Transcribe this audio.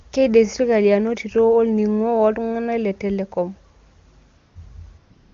Keidimsirkali anotito olning'o woltung'anak le telecom.